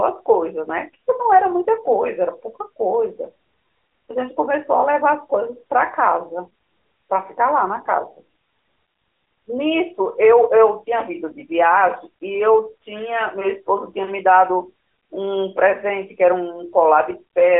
suas coisas, né? Que não era muita coisa, era pouca coisa. A gente começou a levar as coisas para casa, para ficar lá na casa. Nisso, eu, eu tinha vindo de viagem e eu tinha, meu esposo tinha me dado um presente que era um colar de